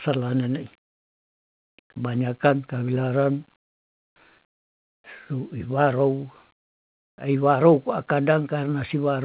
sela nenei kebanyakan kawilaren su iwarou ei warou kwa kadang karna si warou